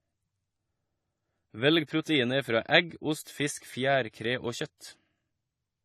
Velg proteiner fra egg, ost, fisk, fjærkre og kjøtt.